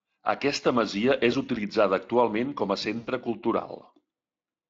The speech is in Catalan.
Aquesta masia és utilitzada actualment com a centre cultural.